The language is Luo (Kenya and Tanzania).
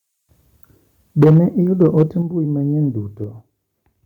Be ne iyudo ote mbui manyien duto?